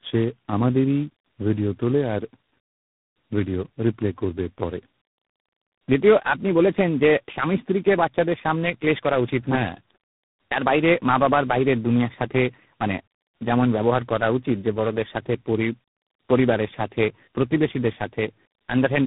সে আমাদেরই ভিডিও তোলে আর video replay করবে পরে দ্বিতীয় আপনি বলেছেন যে স্বামী স্ত্রীকে বাচ্চাদের সামনে ক্লেশ করা উচিত না হ্যাঁ। তার বাইরে মা বাবার বাইরের দুনিয়ার সাথে মানে যেমন ব্যবহার করা উচিত যে বড়দের সাথে পরিবারের সাথে প্রতিবেশীদের সাথে আন্ডারহ্যান্ড